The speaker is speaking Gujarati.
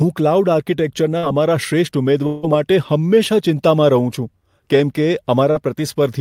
હું ક્લાઉડ આર્કિટેક્ચર ના અમારા શ્રેષ્ઠ ઉમેદવારો માટે હંમેશાં ચિંતામાં રહું છું. કેમ કે, અમારા પ્રતિસ્પર્ધીઓ